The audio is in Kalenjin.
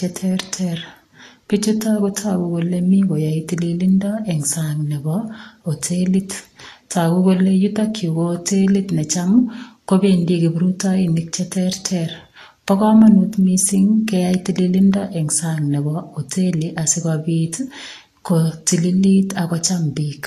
cheterter. Biichuto kotagu kole mi koyae tililindo eng sang nebo hotelit. Tagu kole yutok yu ko hotelit ne cham kobendi kiprutoinik cheterter. Bo komanut mising keyai tililindo eng sang nebo hotelit asigopit kotililit ak kocham biik.